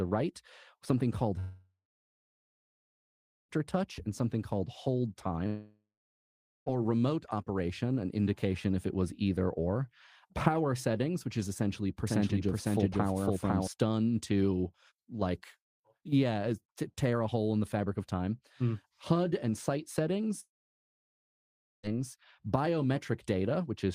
the right, something called aftertouch, and something called hold time. or remote operation, an indication if it was either or power settings, which is essentially percentage of full power from stun to like yeah, t- tear a hole in the fabric of time. Mm. HUD and sight settings, settings, biometric data, which is